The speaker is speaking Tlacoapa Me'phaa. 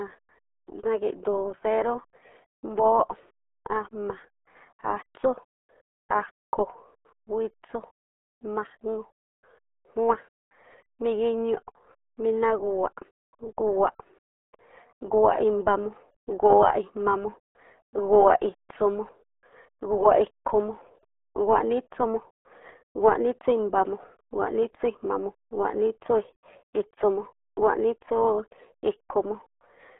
nagi̱ꞌdu̱u̱ séró, mbóóꞌ ajma̱, atsú, akhu, witsu, majŋu, jua, migi̱ñuꞌ minagu̱wa̱ꞌ, gu̱wa̱ꞌ, gu̱wa̱ꞌ i̱mbamu, gu̱wa̱ꞌ i̱jma̱mu gu̱wa̱ꞌ itsu̱mu gu̱wa̱ꞌ i̱khu̱mu, gu̱wa̱ꞌ nítsumu, gu̱wa̱ꞌ nítsu i̱mbamu, gu̱wa̱ꞌ nítsu i̱jma̱mu, gu̱wa̱ꞌ nítsu itsu̱mu, gu̱wa̱ꞌ nítsu i̱khu̱mu,